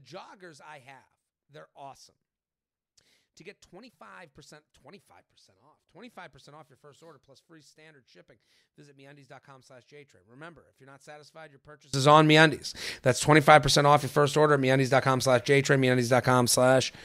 joggers I have, they're awesome. To get 25%, 25% off, 25% off your first order plus free standard shipping, visit MeUndies.com slash JTrain. Remember, if you're not satisfied, your purchase is on MeUndies. That's 25% off your first order at MeUndies.com slash JTrain, MeUndies.com slash